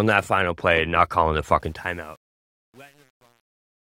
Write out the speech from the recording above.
that final play and not calling the fucking timeout, letting it run,